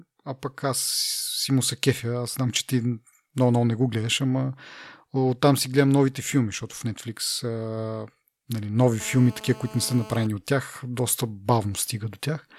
А пък аз си му се кефя. Аз знам, че ти много, много не го гледаш, ама оттам си гледам новите филми, защото в Netflix а, нали, нови филми, такива, които не са направени от тях, доста бавно стига до тях